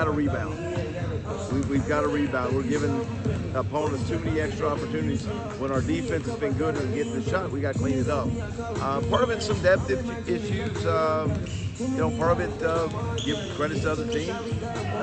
to rebound. We, we've got to rebound. We're giving opponents too many extra opportunities. When our defense has been good and getting the shot, we got to clean it up. Uh, part of it's some depth issues. Um, you know, part of it, uh, give credit to other teams. Uh,